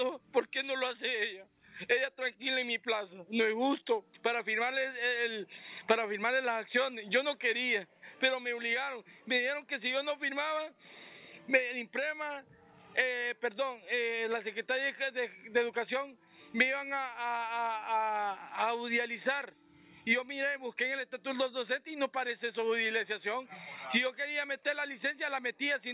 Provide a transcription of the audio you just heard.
¿por qué no lo hace ella? Ella tranquila en mi plaza, no es justo, para firmarle, para las acciones. Yo no quería, pero me obligaron. Me dijeron que si yo no firmaba, me imprema, eh, perdón, eh, la secretaria de, Educación me iban a, a, a audializar. Y yo miré, busqué en el estatuto los docentes y no parece su diligenciación. Si yo quería meter la licencia, la metía, si